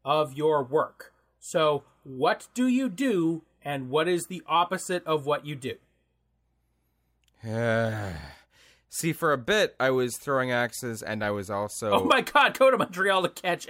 of your work. So, what do you do and what is the opposite of what you do? See, for a bit, I was throwing axes, and I was also. Oh my God! Go to Montreal to catch